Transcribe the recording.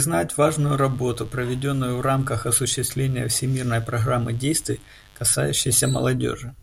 признать важную работу, проведенную в рамках осуществления Всемирной программы действий, касающейся молодежи.